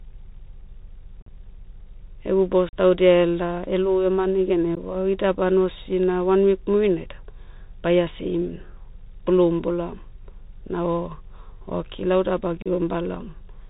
egu bos taudia ela, elou ema negene ego o oida bano sisina one week murinai da, baia siaim. Boloum bolaom. Na o, okay lauda bagirom balaom,